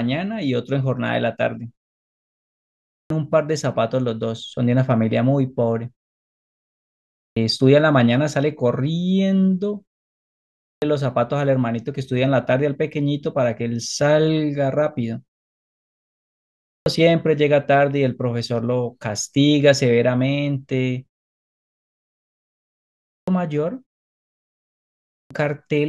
mañana y otro en jornada de la tarde. un par de zapatos los dos, son de una familia muy pobre. estudia en la mañana sale corriendo los zapatos al hermanito que estudia en la tarde, al pequeñito, para que él salga rápido. siempre llega tarde y el profesor lo castiga severamente. mayor cartel